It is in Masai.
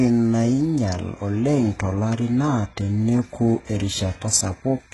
naing'ial oleng to lari naa tenenuki erishata sapuk